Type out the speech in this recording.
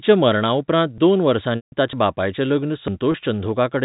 तिच्या मरणाउपरांत दोन वर्सांनी ताच्या बापायचें लग्न संतोष चंधोकाकडेन